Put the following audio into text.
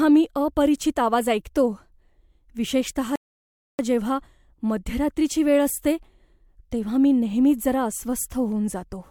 मी अपरिचित आवाज ऐकतो, विशेषतः जेव्हा मध्यरात्रीची वेळ असते, तेव्हा मी नेहमीच जरा अस्वस्थ होऊन जातो.